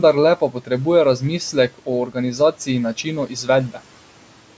Vendarle pa potrebuje razmislek o organizaciji in načinu izvedbe.